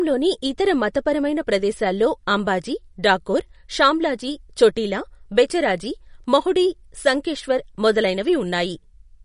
ఇతర మతపరమైన ప్రదేశాల్లో అంబాజీ, డాకోర్, షామ్లాజీ, చోటిలా, బెచరాజీ, మహుడి, శంఖేశ్వర్ మొదలైనవి ఉన్నాయి.